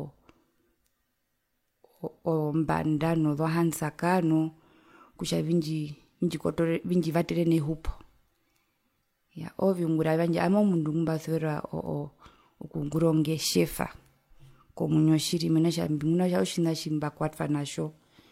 oombanda nozo handsakaa noo kutja vindjii vindji vatere nehupo iya oo viungura vyandje owami mundu ngumbasuvera okungura ongetjeva komwinyotjiri mena kutja mbimuna kutja otjina tjimbakwatwa natjo